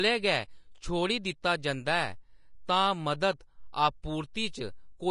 गै छोड़ी दित्ता जंदा ऐ, तां मदद आपूर्ति च